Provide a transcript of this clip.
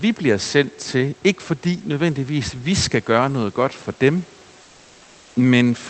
vi bliver sendt til, ikke fordi nødvendigvis vi skal gøre noget godt for dem, men